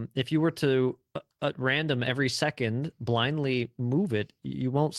if you were to uh, at random every second blindly move it, you won't